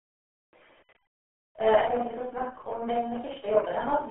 Jeg tenkte jeg skulle snakke om den første jobben jeg hadde.